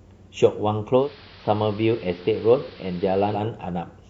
Siok Wan Close Sommerville Estate Road and Jalan Arnap